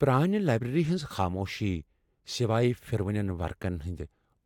پرانہِ لائبریری ہنزِ خاموشی، سوائے پھِرونین وركن ہندِ ،